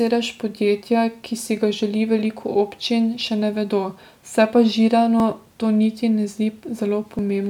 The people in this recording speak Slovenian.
sedež podjetja, ki si ga želi veliko občin, še ne vedo, se pa Židanu to niti ne zdi zelo pomembno